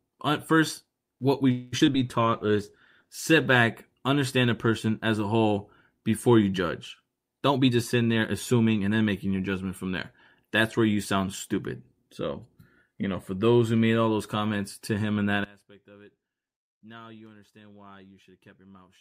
Uh, first, what we should be taught is sit back, understand a person as a whole before you judge. Don't be just sitting there assuming and then making your judgment from there. That's where you sound stupid. So you know, for those who made all those comments to him in that aspect of it, now you understand why you should have kept your mouth shut